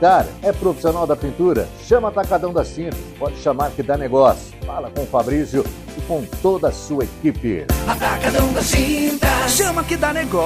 pintar? É profissional da pintura? Chama Atacadão da Cinta, pode chamar que dá negócio. Fala com o Fabrício, com toda a sua equipe. Atacadão da Cinta. Chama que dá